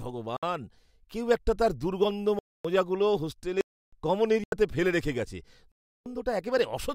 ভগবান, কেউ একটা তার দুর্গন্ধময় মোজাগুলো হোস্টেলের কমন এরিয়াতে ফেলে রেখে গেছে। দুর্গন্ধটা একেবারে অসহ্য!